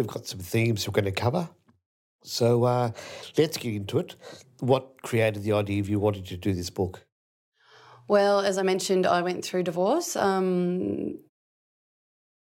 got some themes we're going to cover. So uh, let's get into it. What created the idea of you wanting to do this book? Well, as I mentioned, I went through divorce um, almost two and a